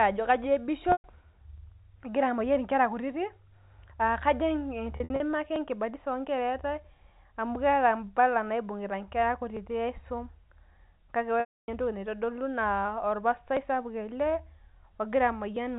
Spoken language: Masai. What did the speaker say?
loitayu bishop ogira amayian inkera kutitik